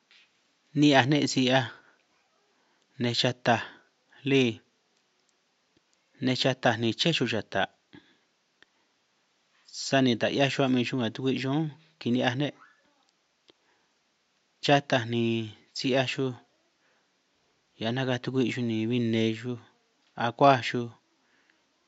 Ni'hiaj ne' si 'hiaj nej xata' lí nej xataj ni ché xuj yata', sani taj 'hiaj xuj a'min xuj nga tukwi' xuj únj, kini'hiaj ne' xataj ni si 'hiaj xuj hiaj nakaj tukwi' xuj ni huin nne xuj akuaj xuj,